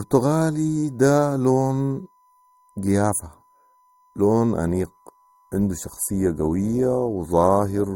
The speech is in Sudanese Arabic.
البرتقالي ده لون قيافه لون انيق عنده شخصيه قويه وظاهر